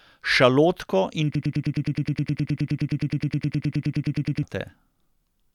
Šalotko in